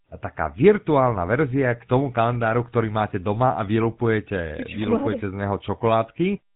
taká virtuálna verzia k tomu kalendáru, ktorý máte doma a vylupujete, vylupujete z neho čokoládky.